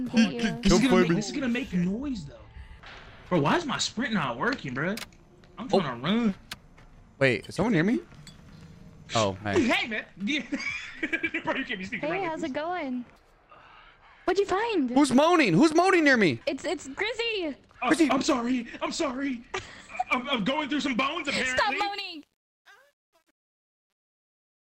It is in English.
get you. This is gonna make noise though. Bro, why is my sprint not working, bro? I'm trying oh. to run. Wait, is someone near me? Oh, hey. Hey, man. bro, you can't be Hey, how's it going? What'd you find? Who's moaning? Who's moaning near me? It's it's Grizzy. Uh, Grizzy. I'm sorry. I'm sorry. I'm, I'm, going through some bones apparently. Stop moaning. Uh, Yo!